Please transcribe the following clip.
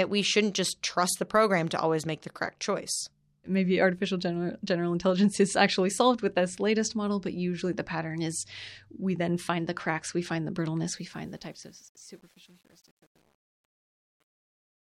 that we shouldn't just trust the program to always make the correct choice. Maybe artificial general, general intelligence is actually solved with this latest model, but usually the pattern is we then find the cracks, we find the brittleness, we find the types of superficial heuristics that they were using. What does she mean by